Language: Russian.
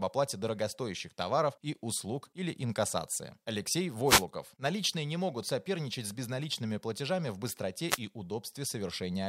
оплате дорогостоящих товаров и услуг или инкассации. Алексей Войлуков. Наличные не могут соперничать с безналичными платежами в быстроте и удобстве совершения